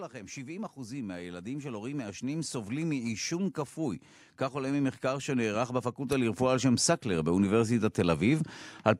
שלכם, 70% מהילדים של הורים מעשנים סובלים מעישון כפוי. כך עולה ממחקר שנערך בפקולטה לרפואה על שם סקלר באוניברסיטת תל אביב, על